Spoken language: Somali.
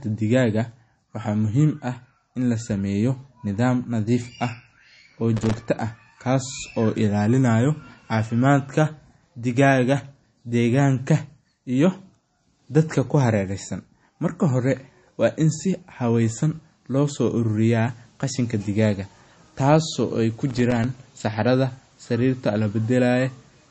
digaga ah waxaa muhiim ah in lasameyo nidham nadhiif ah oo jogto ah si lo haweyo digaga iyo dadka ku hareresan marka hore waa in si wanagsan loso aruriya tas oo ka miid ah saxaraada